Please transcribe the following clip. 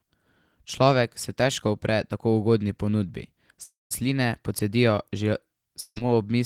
Človek se težko upre tako ugodni ponudbi, sline pocedijo že samo ob